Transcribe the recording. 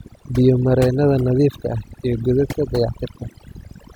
Biyo-mareennada nadiifka ah iyo godadka dayactirka